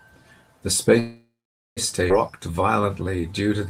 The space station rocked violently due to